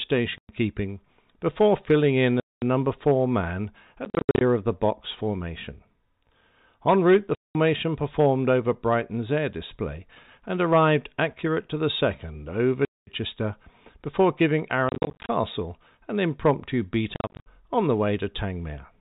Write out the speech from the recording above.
station keeping before filling in number 4 man at the rear of the box formation. En route, the formation performed over Brighton's air display and arrived accurate to the second over Chichester before giving Arundel Castle an impromptu beat up on the way to Tangmere.